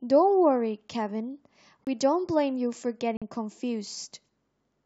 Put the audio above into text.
don't worry Kevin we don't blame you for getting confused